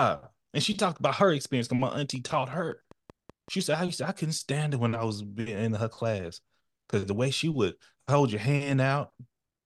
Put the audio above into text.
And she talked about her experience because my auntie taught her. She said, I used to, I couldn't stand it when I was in her class. Cause the way she would hold your hand out.